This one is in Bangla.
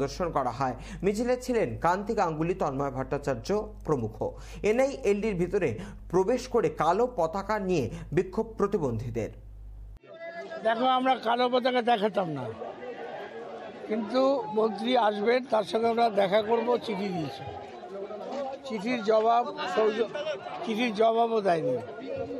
প্রদর্শন করা হয় মিছিলে ছিলেন কান্তিক আঙ্গুলি তন্ময় ভট্টাচার্য প্রমুখ এনআইএলডির ভিতরে প্রবেশ করে কালো পতাকা নিয়ে বিক্ষোভ প্রতিবন্ধীদের দেখো আমরা কালো পতাকা দেখাতাম না কিন্তু মন্ত্রী আসবেন তার সঙ্গে আমরা দেখা করব চিঠি দিয়েছি চিঠির জবাব চিঠির জবাবও দেয়নি